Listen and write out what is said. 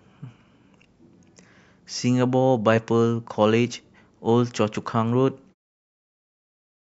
Singapore Bible College Old Choa Chu Kang Road and Draycott Drive